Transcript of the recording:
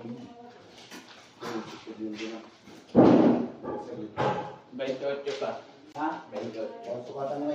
Huwag sukatan mo